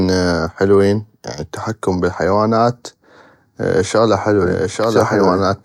حلوين يعني التحكم بل الحيوانات شغلة حلوي كثيغ حيوانات